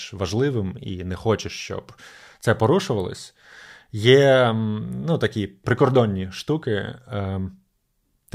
важливим і не хочеш, щоб це порушувалось, є ну, такі прикордонні штуки. Е,